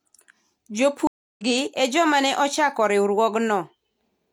jopur gi e joma ne ochako riwruogno